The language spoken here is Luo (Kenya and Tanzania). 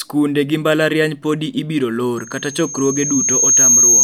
Skunde gi mbalariany podi ibiro lor kata chokruoge duto otamruok.